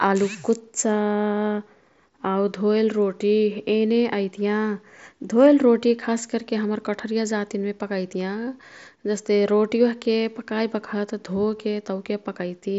आलुक कुच्चा आऊ धोइल रोटी येने ऐतियाँ। धोइल रोटी खासकर्के हम्मर कठरिया जतिन् मे पकैतियाँ। जस्ते रोटी ओह्के पकाई बखत धोके तौके पकैति